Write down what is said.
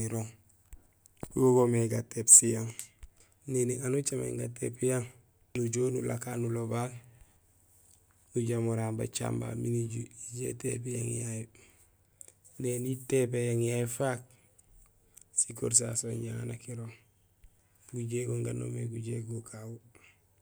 nirooŋ; go goomé gatéép siyang. Néni aan ucaméén gatéép nujool nulakoha nuloba, nujamoral bacaam babu miin iju ijoow je itépi yang yayu, néni étépé yang yayu ifaak, sikori sasu so nak iŋa nak irooŋ. Gujégoom gaan noomé gujéék go gagu.